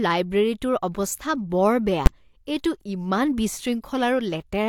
লাইব্ৰেৰীটোৰ অৱস্থা বৰ বেয়া, এইটো ইমান বিশৃংখল আৰু লেতেৰা।